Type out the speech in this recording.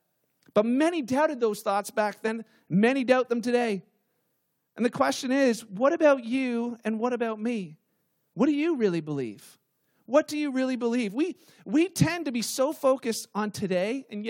But many doubted those thoughts back then. Many doubt them today. And the question is what about you and what about me? What do you really believe? What do you really believe? We, we tend to be so focused on today and